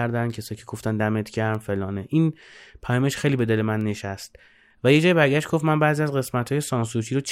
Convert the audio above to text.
کردن کسایی که گفتن دمت گرم فلانه این پیامش خیلی به دل من نشست و یه جای برگشت گفت من بعضی از قسمت های سانسورچی رو